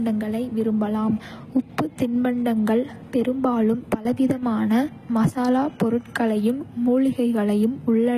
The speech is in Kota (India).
தின்பண்டங்களை விரும்பலாம். உப்புத் தின்பண்டங்கள் பெரும்பாலும் பலவிதமான மசாலாப் பொருட்களையும் மூலிகைகளையும்